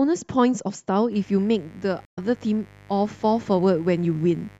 bonus points of style if you make the other team all fall forward when you win